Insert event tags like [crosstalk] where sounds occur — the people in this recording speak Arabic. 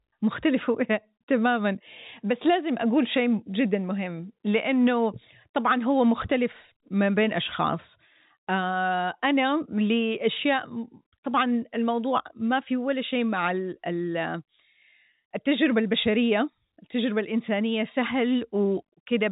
مختلف [laughs] تماما بس لازم اقول شيء جدا مهم لانه طبعا هو مختلف ما بين اشخاص آه انا لاشياء طبعا الموضوع ما في ولا شيء مع التجربه البشريه التجربه الانسانيه سهل و كده